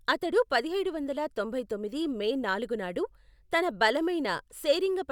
అతడు పదిహేడు వందల తొంభై తొమ్మిది మే నాలుగు నాడు తన బలమైన సేరింగపట్నాన్ని